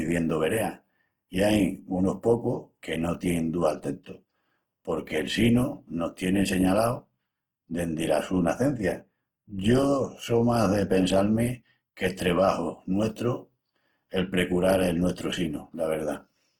hiziendu verea. I ain unus pocus que no tienin dúa al tentu, porque el sinu los tieni enseñalaus dendi la su nacencia. Yo só más de pensal-mi qu'es trebaju nuestru el precural el nuestru sinu, la verdá.